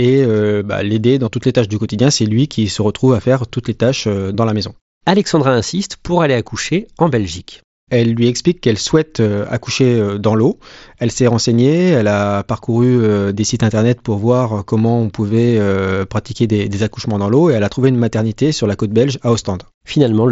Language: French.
et bah, l'aider dans toutes les tâches du quotidien. C'est lui qui se retrouve à faire toutes les tâches dans la maison. Alexandra insiste pour aller accoucher en Belgique. Elle lui explique qu'elle souhaite euh, accoucher euh, dans l'eau. Elle s'est renseignée, elle a parcouru euh, des sites internet pour voir comment on pouvait pratiquer des, accouchements dans l'eau et elle a trouvé une maternité sur la côte belge à Ostende. Finalement,